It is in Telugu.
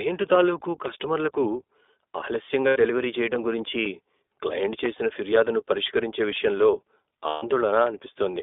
క్లయింట్ తాలూకు కస్టమర్లకు ఆలస్యంగా డెలివరీ చేయడం గురించి క్లయింట్ చేసిన ఫిర్యాదును పరిష్కరించే విషయంలో ఆందోళన అనిపిస్తోంది.